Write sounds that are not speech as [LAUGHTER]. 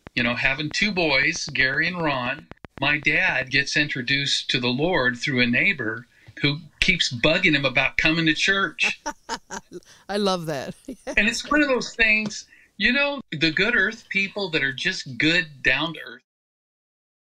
you know, having two boys, Gary and Ron, my dad gets introduced to the Lord through a neighbor who keeps bugging him about coming to church. [LAUGHS] I love that. [LAUGHS] and it's one of those things, you know, the good earth people that are just good down to earth I people. I hear you. I